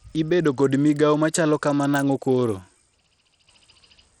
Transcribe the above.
ibedo kod migawo machalo kama nang'o koro?